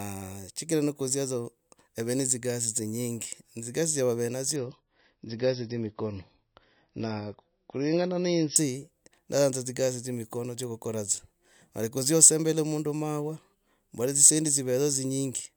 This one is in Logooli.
naa chigira ni kudzia dza ive nedzi gasi dzinyingi. Dzikasi dzya ive nadzyo dzikasi dzye emikono. Naa kulingana ne inze ndanyanza tsigasi dzya emikono dzya kukoza dza. Nali kudzia osembele mundum aua mbola dzisendi dziveo dzinyingi